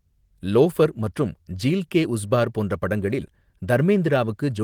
loafer மற்றும் ஜீல் கே உஸ் பார் போன்ற படங்களில் தர்மேந்திராவுக்கு